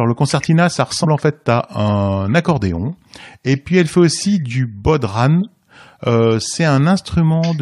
le concertina, ça ressemble en fait à un accordéon. Et puis, elle fait aussi du bodran. Euh, c'est un instrument de